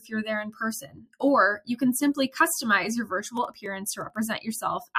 you're there in person, or you can simply customize your virtual appearance to represent yourself